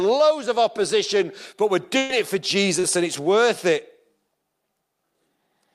lows of opposition, but we're doing it for Jesus and it's worth it.